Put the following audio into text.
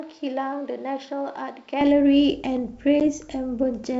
Kilang The National Art Gallery and Praise